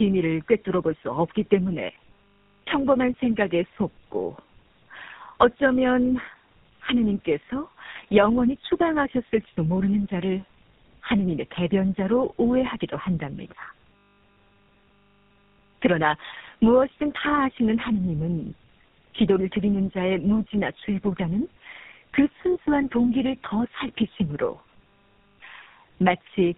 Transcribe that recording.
비밀을 꿰뚫어 볼 수 없기 때문에 평범한 생각에 속고 어쩌면 하느님께서 영원히 추방하셨을지도 모르는 자를 하느님의 대변자로 오해하기도 한답니다. 그러나 무엇이든 다 아시는 하느님은 기도를 드리는 자의 무지나 죄보다는 그 순수한 동기를 더 살피심으로 마치